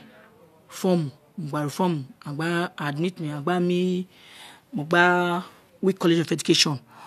form, mo gba ra form owun aghan gba admit mi, mo gba re college of education,